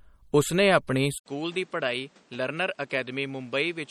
ਉਸਨੇ ਆਪਣੀ ਸਕੂਲ ਦੀ ਪੜ੍ਹਾਈ ਲਰਨਰ ਅਕੈਡਮੀ, ਮੁੰਬਈ ਵਿੱਚ